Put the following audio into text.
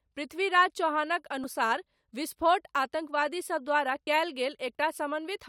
पृथ्वीराज चव्हाणक अनुसार, विस्फोट, 'आतङ्कवादी सब द्वारा कयल गेल एकटा समन्वित